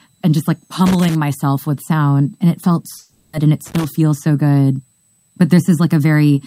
and just like pummeling myself with sound. And it felt so good and it still feels so good. But this is like a very